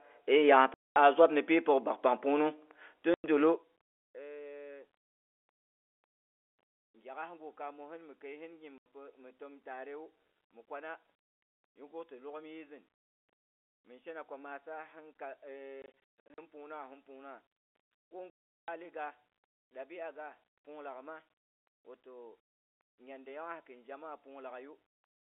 e yanghas a zwap ni pi pyok bak pang punung, tin dullu, gya ghas gu kaamohin mi keisin nyim mi tom tarewu mi kwana ni ko ti lwoghon yii zin. Min shena ko maasa hin hin pungnungha hin punghnungha ko ngwa hali ga, dabi'a gha, pung laghai ma wato, nyandeiyongha kin jama'a punghlahai yu,